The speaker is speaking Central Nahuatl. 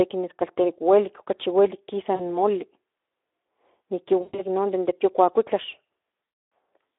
se nizkalteka huelik okachi huelik kisa in moli nijki huelik non den de pio kuakliklahs